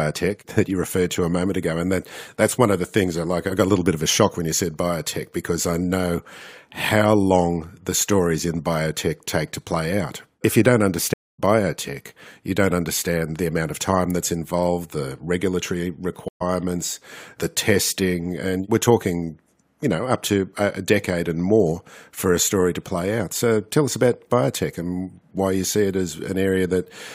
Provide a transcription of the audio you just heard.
biotech that you referred to a moment ago. And that, that's one of the things I like. I got a little bit of a shock when you said biotech because I know how long the stories in biotech take to play out. If you don't understand biotech, you don't understand the amount of time that's involved, the regulatory requirements, the testing. And we're talking, you know, up to a decade and more for a story to play out. So tell us about biotech and why you see it as an area that